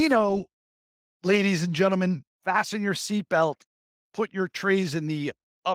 Rendino, ladies and gentlemen, fasten your seatbelt, put your trays in the